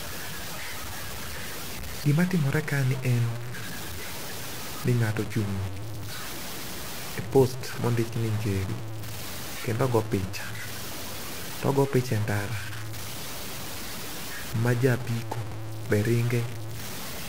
gima timore kani en ni ng'ato ochung' e post mondik ni Njeri kendo ogo picha. To ogo picha e ndara ma jo apiko be ringe